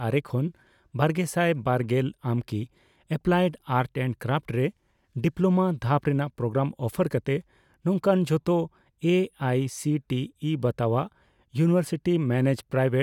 ᱠᱷᱚᱱ ᱵᱟᱨᱜᱮᱥᱟᱭ ᱵᱟᱨᱜᱮᱞ ᱟᱢᱠᱤ ᱮᱯᱞᱟᱭᱮᱰ ᱟᱨᱴ ᱮᱱᱰ ᱠᱨᱟᱯᱷᱴ ᱨᱮ ᱰᱤᱯᱞᱳᱢᱟ ᱫᱷᱟᱯ ᱨᱮᱱᱟᱜ ᱯᱨᱳᱜᱨᱟᱢ ᱚᱯᱷᱟᱨ ᱠᱟᱛᱮ ᱱᱚᱝᱠᱟᱱ ᱡᱷᱚᱛᱚ A I C T E ᱵᱟᱛᱟᱣᱟᱜ ᱤᱭᱩᱱᱤᱣᱮᱨᱥᱤᱴᱤ ᱢᱮᱱᱮᱡᱰᱼᱯᱨᱟᱭᱶᱮᱴ